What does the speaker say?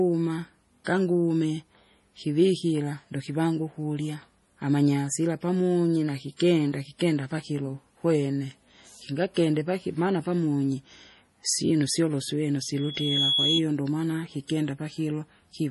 kikuma, gangume kivikira ndokivanga ukurya, amanyasi ila pamunyi nakikenda kikenda pakilo uhwene. Kingakede paki- maana pamunyi, isyinu syolo suwena usirutira kwahiyo ndomana kikenda pakilo, kiva